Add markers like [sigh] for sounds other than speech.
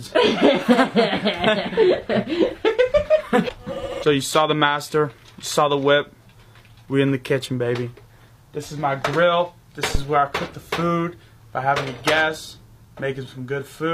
[laughs] so you saw the master, you saw the whip, we in the kitchen, baby. This is my grill. This is where I cook the food. If I have any guests, making some good